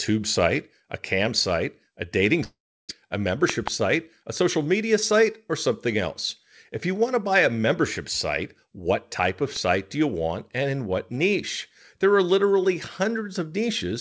tube site, a cam site, a dating a membership site, a social media site, or something else? If you want to buy a membership site, what type of site do you want and in what niche? There are literally hundreds of niches